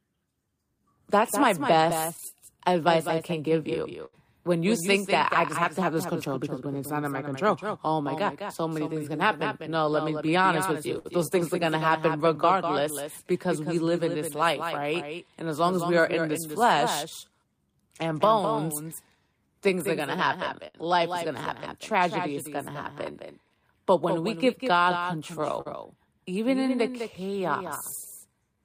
that's my best advice I can give you. When you think that I just have to have this control because when it's not in my control, oh my God, so many things can happen. No, let me be honest with you. Those things are going to happen regardless because we live in this life, right? And as long as we are in this flesh and bones, things are going to happen. Life is going to happen. Tragedy is going to happen. But when we give God control, even in the chaos,